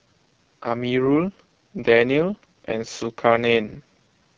Amirul Daniel and Zulkarnain